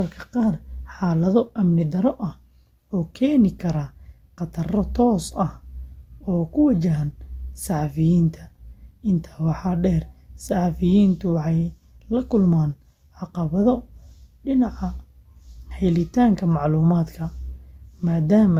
mararka qaar xaalado amni darro ah oo keeni kara khataro toos ah oo ku wajahan saxafiyiinta. Intaa waxaa dheer, saxafiyiintu waxay la kulmaan caqabado dhinaca helitaanka macluumaadka, maadaama